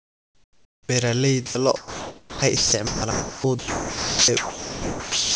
Beeralayda lo'du waxay isticmaalaan quud wanaagsan si ay u kordhiyaan wax soo